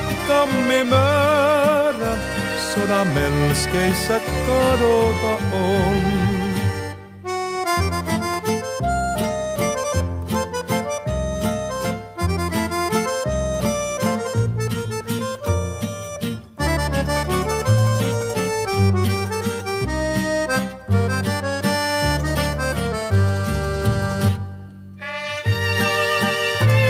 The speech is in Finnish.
matkamme määrä muuta melskeissä kadota on.